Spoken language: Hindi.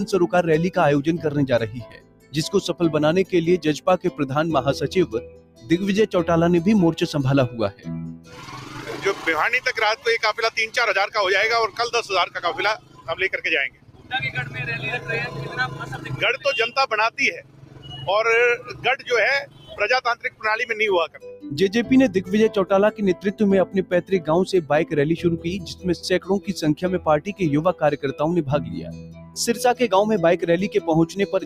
सरोकार रैली का आयोजन करने जा रही है जिसको सफल बनाने के लिए जजपा के प्रधान महासचिव दिग्विजय चौटाला ने भी मोर्चा संभाला हुआ है जो बिहानी तक रात को एक काफिला तीन चार हजार का हो जाएगा और कल दस हजार का काफिला हम लेकर के जाएंगे गढ़ तो जनता बनाती है और गढ़ जो है प्रजातांत्रिक प्रणाली में नहीं हुआ करते जेजेपी ने दिग्विजय चौटाला के नेतृत्व में अपने पैतृक गांव से बाइक रैली शुरू की जिसमें सैकड़ों की संख्या में पार्टी के युवा कार्यकर्ताओं ने भाग लिया सिरसा के गांव में बाइक रैली के पहुंचने पर जजपा